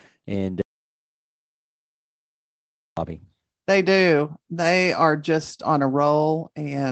and Bobby. They do. They are just on a roll, and